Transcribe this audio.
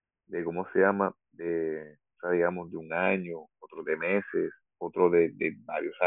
de, ¿cómo se llama? De, o sea, digamos, de un año, otros de meses, otros de, de varios